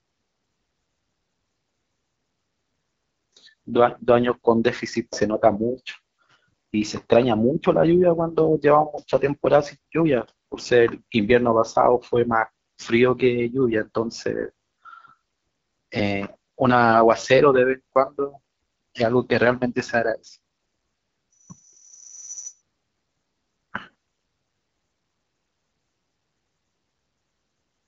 dos, a- dos años con déficit se nota mucho y se extraña mucho la lluvia cuando llevamos mucha temporada sin lluvia, por ser invierno pasado fue más frío que lluvia, entonces eh, un aguacero de vez en cuando es algo que realmente se agradece.